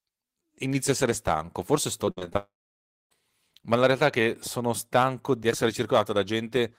inizio a essere stanco, forse sto diventando ma la realtà è che sono stanco di essere circolato da gente